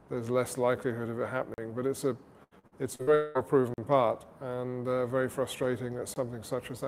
there's less likelihood of it happening. But it's a, it's a very well proven part, and uh, very frustrating that something such as